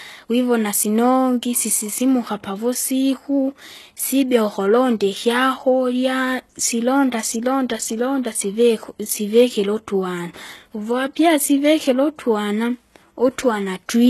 wivona sinongi sisisimuka pavusiku, sibyea ukulonda ikyakurya, silonda silonda silonda sivika u- sivikire utwana, uvuapyasi vekera utwanamu, utwana